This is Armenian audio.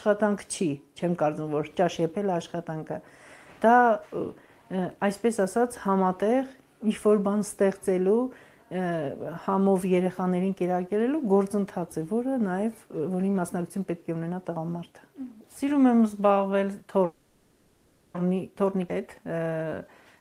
աշխատանք չի չեմ կարծում որ ճաշ եփել աշխատանքը դա այսպես ասած համատեղ ինչ որ բան ստեղծելու համով երեխաներին կերակերելու գործընթաց է, որը նաև որի մասնակցություն պետք է ունենա տղամարդը։ Սիրում եմ զբաղվել թորնի թորնիկիս հետ։